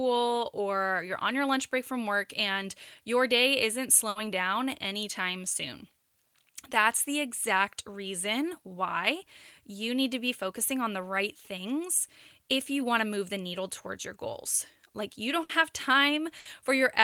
school or you're on your lunch break from work, and your day isn't slowing down anytime soon. That's the exact reason why you need to be focusing on the right things if you want to move the needle towards your goals. Like, you don't have time for your